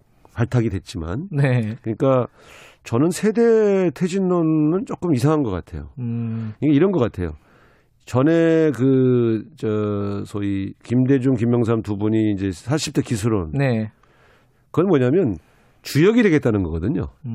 발탁이 됐지만. 네. 그러니까 저는 세대 퇴진론은 조금 이상한 것 같아요. 음. 이게 이런 것 같아요. 전에 그, 저, 소위 김대중, 김명삼 두 분이 이제 40대 기술론. 네. 그건 뭐냐면 주역이 되겠다는 거거든요. 음.